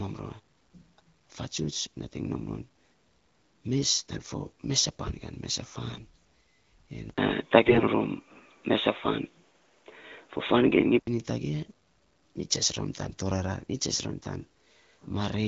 nom romia, fatsuts nating nom non mes tan fo mesa pan kan, mesa fan ge na tagei rom mesa fan. Fo fan ge nyi pinin tagei ya nyi jias rom tan torara nyi jias rom tan marei